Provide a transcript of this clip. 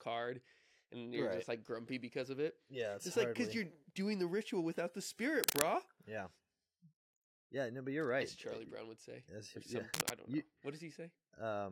card and you're right. just like grumpy because of it. Yeah, it's, it's hardly... like because you're doing the ritual without the spirit, brah. Yeah, yeah, no, but you're right. As Charlie Brown would say. Yes, yeah. I don't know. You, what does he say? Um,